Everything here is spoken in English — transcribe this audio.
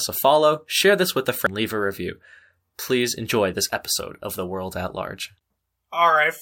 a follow, share this with a friend, and leave a review. Please enjoy this episode of The World at Large. All right,